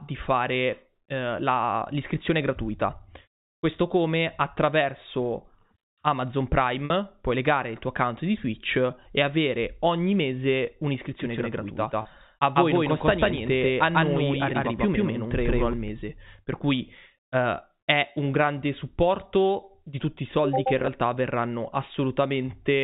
di fare uh, la, l'iscrizione gratuita. Questo come attraverso Amazon Prime puoi legare il tuo account di Twitch e avere ogni mese un'iscrizione gratuita. A voi non costa niente, a noi arriva più o meno un 3 euro al mese, per cui eh, è un grande supporto di tutti i soldi che in realtà verranno assolutamente